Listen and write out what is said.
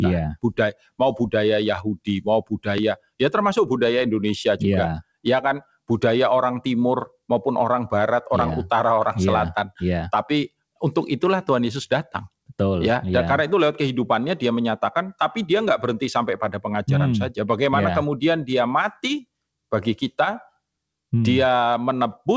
Yeah. Budaya mau budaya Yahudi, mau budaya ya termasuk budaya Indonesia juga. Yeah. Ya kan budaya orang timur maupun orang barat, orang yeah. utara, orang yeah. selatan. Yeah. Tapi untuk itulah Tuhan Yesus datang. Betul. Ya, yeah. karena itu lewat kehidupannya dia menyatakan tapi dia nggak berhenti sampai pada pengajaran hmm. saja. Bagaimana yeah. kemudian dia mati bagi kita hmm. dia menebus